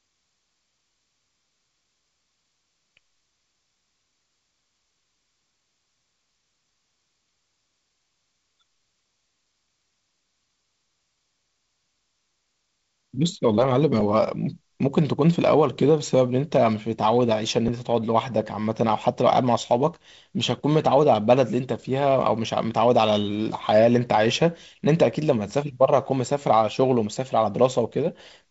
بص والله يا معلم هو ممكن تكون في الاول كده بسبب ان انت مش متعود عايش ان انت تقعد لوحدك عامه او حتى لو قاعد مع اصحابك مش هتكون متعود على البلد اللي انت فيها او مش متعود على الحياه اللي انت عايشها ان انت اكيد لما تسافر بره هتكون مسافر على شغل ومسافر على دراسه وكده